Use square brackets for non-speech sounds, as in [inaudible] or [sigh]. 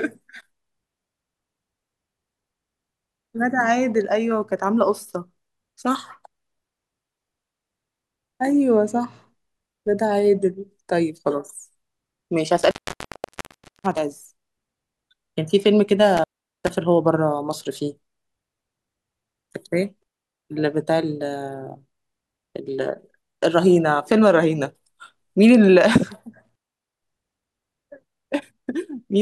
ندى عادل ايوه كانت عاملة قصة صح ايوه صح ندى عادل طيب خلاص ماشي عز كان في فيلم كده مسافر هو بره مصر فيه فاكراه اللي بتاع ال... ال... الرهينة فيلم الرهينة مين ال... [laughs]